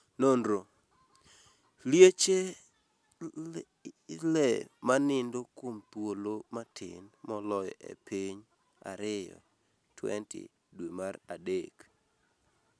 Nonro: Liech e le ma nindo kuom thuolo matin moloyo e piny2 20 dwe mar adek